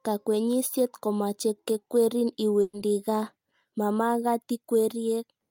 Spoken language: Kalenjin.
kakwenyisiet komache kekweriin iwendi gaa, mamagat ikweri ek.